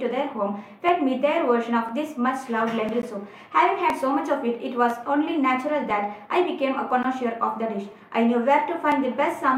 to their home fed me their version of this much-loved lentil soup. Having had so much of it, it was only natural that I became a connoisseur of the dish. I knew where to find the best